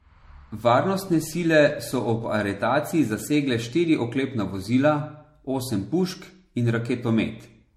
Varnostne sile so ob aretaciji zasegle štiri oklepna vozila, osem pušk in raketomet.